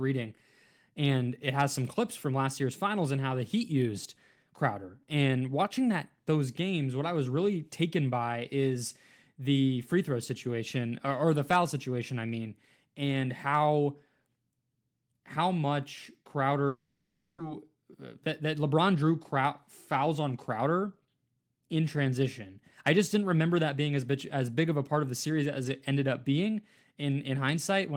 reading. And it has some clips from last year's finals and how the Heat used Crowder. And watching that those games, what I was really taken by is the free throw situation or, or the foul situation, I mean, and how how much Crowder drew uh, that that LeBron drew crow, fouls on Crowder in transition. I just didn't remember that being as bitch, as big of a part of the series as it ended up being in in hindsight when